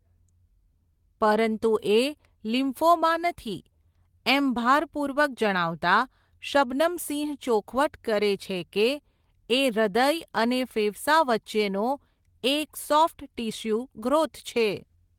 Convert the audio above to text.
પરંતુ એ લિમ્ફોમા નથી, એમ ભારપૂર્વક જણાવતા શબનમ સિંહ ચોખવટ કરે છે કે, એ હૃદય અને ફેફસા વચ્ચેનો એક સોફ્ટ ટિસ્યુ ગ્રોથ છે.